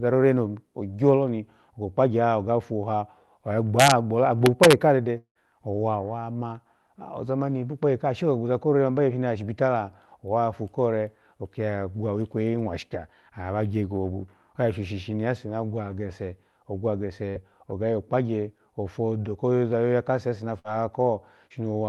oza rore ni gyolo ni ogo kpagye ha, agbo lolali agbo kpugyekaha dede, owa owarna ozamani ashe agboza korere mani bagye bi ashibitala. owafu ore oki ya gwawo kweyi mwashika, aba gye gohobo, oya shoshi ni ase nagwa gese, ogwa gese oga yo kpagye ofu edo odu koza yaya kasu, ase na ha koho, shini owa,